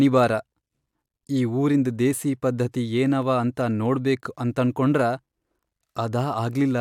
ಹಣೀಬಾರ! ಈ ಊರಿನ್ದ್ ದೇಸೀ ಪದ್ಧತಿ ಏನವ ಅಂತ ನೋಡ್ಬೇಕ್ ಅಂತನ್ಕೊಂಡ್ರ ಅದಾ ಆಗ್ಲಿಲ್ಲಲಾ.